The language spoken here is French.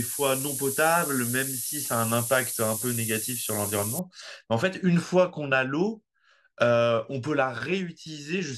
fois non potable, même si ça a un impact un peu négatif sur l'environnement. En fait, une fois qu'on a l'eau, euh, on peut la réutiliser